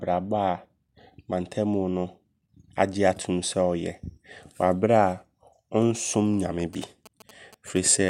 abrabɔ a mantamu no agye atom sɛ ɔyɛ. Wɔ aberɛ a wonnsom Nyame bi. Firi sɛ